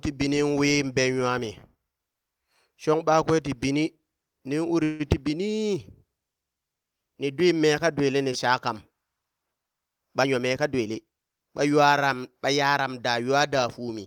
ti bini in wiin ben nwami, shong ɓwakwe ti bini nin uri ti binii, ni dwim mee ka dwili ni shakam, ɓan nyo mee ka dwili, ɓa nwaram ɓa yaram da ywa da fumi,